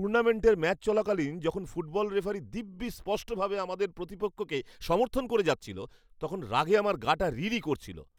টুর্নামেন্টের ম্যাচ চলাকালীন যখন ফুটবল রেফারি দিব্যি স্পষ্টভাবে আমাদের প্রতিপক্ষকে সমর্থন করে যাচ্ছিল, তখন রাগে আমার গা'টা রি রি করছিল!